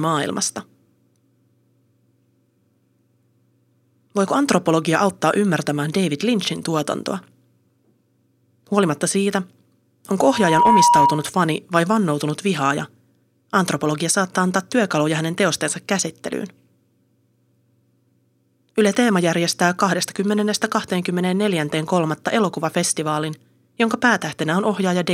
maailmasta. Voiko antropologia auttaa ymmärtämään David Lynchin tuotantoa? Huolimatta siitä, onko ohjaajan omistautunut fani vai vannoutunut vihaaja, antropologia saattaa antaa työkaluja hänen teostensa käsittelyyn. Yle Teema järjestää 20 kolmatta elokuvafestivaalin, jonka päätähtenä on ohjaaja